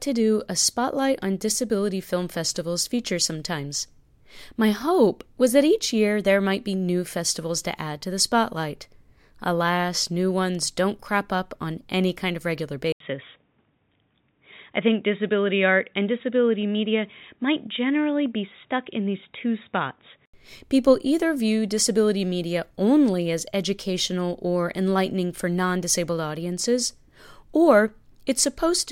to do a spotlight on disability film festivals feature sometimes. My hope was that each year there might be new festivals to add to the spotlight. Alas, new ones don't crop up on any kind of regular basis. I think disability art and disability media might generally be stuck in these two spots. People either view disability media only as educational or enlightening for non disabled audiences, or it's supposed